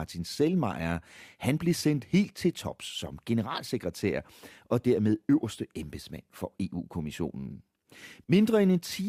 Martin Selmayr, han blev sendt helt til tops som generalsekretær og dermed øverste embedsmand for EU-kommissionen. Mindre end en time